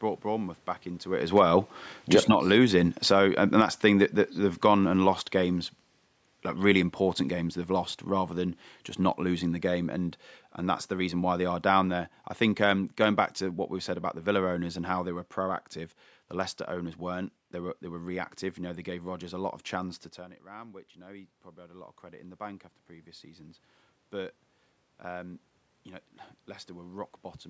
brought Bournemouth back into it as well. Just yep. not losing. So, and that's the thing that, that they've gone and lost games, like really important games they've lost, rather than just not losing the game. And and that's the reason why they are down there. I think um, going back to what we've said about the Villa owners and how they were proactive, the Leicester owners weren't. They were they were reactive. You know, they gave Rodgers a lot of chance to turn it around, which you know he probably had a lot of credit in the bank after previous seasons. But um, you know, Leicester were rock bottom